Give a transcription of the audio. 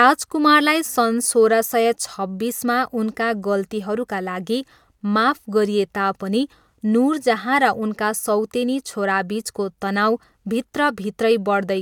राजकुमारलाई सन् सोह्र सय छब्बिसमा उनका गल्तीहरूका लागि माफ गरिए तापनि नुरजहाँ र उनका सौतेनी छोराबिचको तनाउ भित्रभित्रै बढ्दै